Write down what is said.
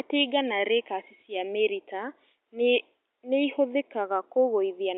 matinga na rakers cia mĩrita nĩihũthĩkaga kũgũithia